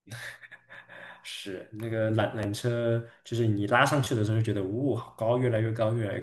是那个缆缆车，就是你拉上去的时候就觉得，呜、好高，越来越高，越来越